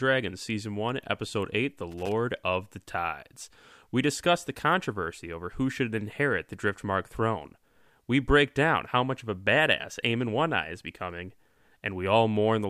Dragon Season 1, Episode 8 The Lord of the Tides. We discuss the controversy over who should inherit the Driftmark throne. We break down how much of a badass Aemon One Eye is becoming, and we all mourn the